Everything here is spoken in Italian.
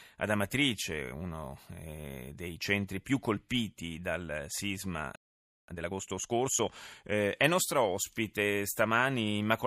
ad Amatrice, uno dei centri più colpiti dal sisma dell'agosto scorso. È nostra ospite stamani Immacolata